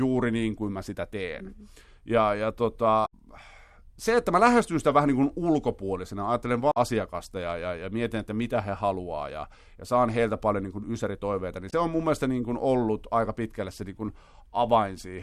juuri niin kuin mä sitä teen. Mm. Ja, ja tota, se, että mä lähestyn sitä vähän niin kuin ulkopuolisena, ajattelen vaan asiakasta ja, ja, ja mietin, että mitä he haluaa ja, ja saan heiltä paljon niin kuin ysäritoiveita, niin se on mun mielestä niin kuin ollut aika pitkälle se niin kuin avain siihen,